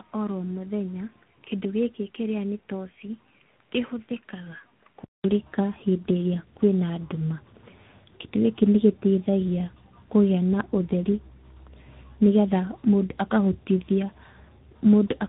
oro mũthenya, kĩndũ gĩkĩ kĩrĩa nĩ toci, kĩhũthĩkaga kũmũrĩka hindĩ ĩrĩa kwĩna ndũma. Kĩndũ gĩkĩ nĩ gĩteithagia kũgĩa na ũtheri nĩgetha mũndũ